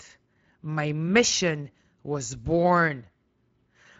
my mission was born.